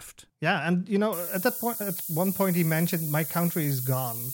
left. Yeah. And, you know, at that point, at one point, he mentioned, My country is gone.